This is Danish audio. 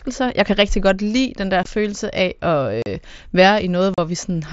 Jeg kan rigtig godt lide den der følelse af at øh, være i noget, hvor vi sådan